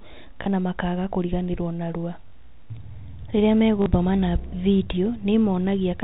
kana makaga kũriganĩrwo narũa. Rĩrĩa megũthomithĩo na bindiũ nĩ ĩmonagia